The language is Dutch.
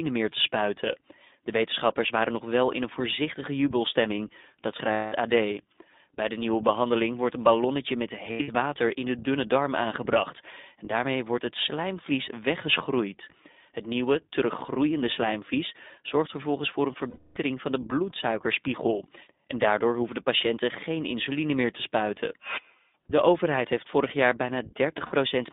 meer te spuiten. De wetenschappers waren nog wel in een voorzichtige jubelstemming, dat schrijft AD. Bij de nieuwe behandeling wordt een ballonnetje met heet water in de dunne darm aangebracht. En daarmee wordt het slijmvlies weggeschroeid. Het nieuwe, teruggroeiende slijmvlies zorgt vervolgens voor een verbetering van de bloedsuikerspiegel. En daardoor hoeven de patiënten geen insuline meer te spuiten. De overheid heeft vorig jaar bijna 30%